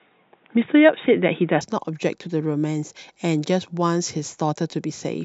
Mister Yap said that he does not object to the romance and just wants his daughter to be safe